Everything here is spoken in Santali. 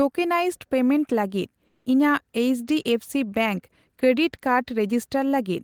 ᱴᱳᱠᱮᱱᱟᱭᱤᱥᱰ ᱯᱮᱢᱮᱱᱴ ᱞᱟᱹᱜᱤᱫ ᱤᱧᱟᱜ HDFC bank credit card register ᱞᱟᱹᱜᱤᱫ